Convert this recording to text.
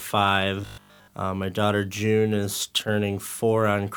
five. Uh, my daughter June is turning four on